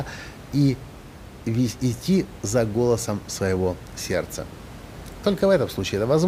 и идти за голосом своего сердца. Только в этом случае это